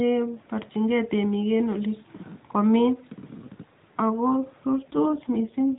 cheporchinge temiik en oli komiin ago rurtoos misiing'